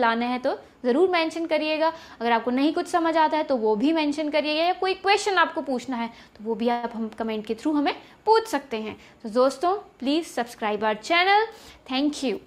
लाने हैं तो ज़रूर मेंशन करिएगा अगर आपको नहीं कुछ समझ आता है तो वो भी मेंशन करिएगा या कोई क्वेश्चन आपको पूछना है तो वो भी आप हम कमेंट के थ्रू हमें पूछ सकते हैं तो दोस्तों please subscribe our channel thank